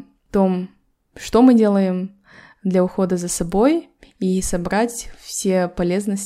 том, что мы делаем для ухода за собой и собрать все полезности